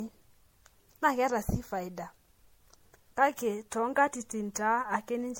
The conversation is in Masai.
Na keeta si faida. Kake, tonkatitin taa ake ninche